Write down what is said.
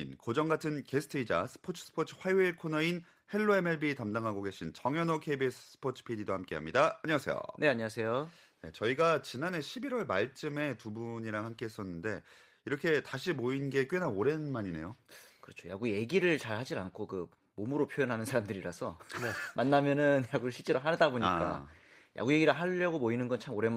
고정 같은 게스트이자 스포츠 스포츠 화요일 코너인 헬로 MLB 담당하고 계신 정현호 KBS 스포츠 PD도 함께합니다. 안녕하세요. 네, 안녕하세요. 네, 저희가 지난해 11월 말쯤에 두 분이랑 함께했었는데 이렇게 다시 모인 게 꽤나 오랜만이네요. 그렇죠. 야구 얘기를 잘 하질 않고 그 몸으로 표현하는 사람들이라서 네. 만나면은 야구를 실제로 하다 보니까 아. 야구 얘기를 하려고 모이는 건 참 오랜만인